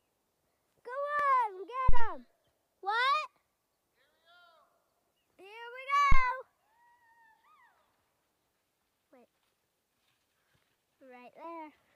Go on! Get him! What? Here we go! Wait. Right there.